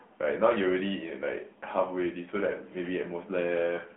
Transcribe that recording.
right now you already in like halfway already so that maybe at most left